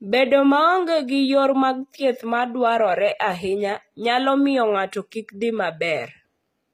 Bedo maonge gi yore mag thieth madwarore ahinya nyalo miyo ng'ato kik dhi maber.